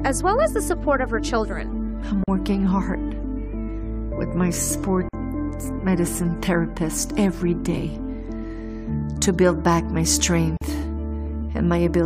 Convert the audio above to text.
as well as the support of her children. I'm working hard with my sports medicine therapist every day to build back my strength and my